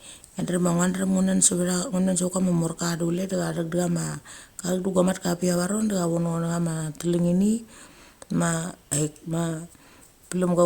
Ngia drem ia ngua drem ngunen sevet kama morka de chule de cha chek de guachamatka ava ron de cha von ngo ne chama tleng ini ma ple ng